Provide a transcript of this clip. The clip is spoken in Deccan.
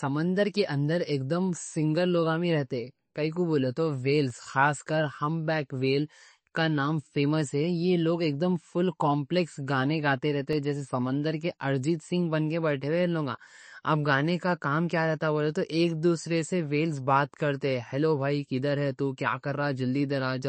سمندر کے اندر اکدم سنگر لوگا میں رہتے ہیں، کائیں کوں بولے تو ویلز، خاص کر ہم بیک ویلز کا نام فیمس ہے۔ یہ لوگا اکدم فل کمپلیکس گانے گاتے رہتے، جیسے سمندر کے ارجیت سنگ بن کے بیٹھے وے لوگا۔ اب گانے کا کام کیا رہتا بولے تو، ایک دوسرے سے ویلز بات کرتے۔ ہیلو بھائی، کدھر ہے تو؟ کیا کر رہا؟ جلدی ادھر آ